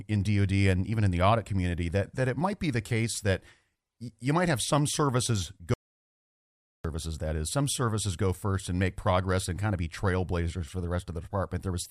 in DoD and even in the audit community that, that it might be the case that you might have some services go services, that is. Some services go first and make progress and kind of be trailblazers for the rest of the department. There was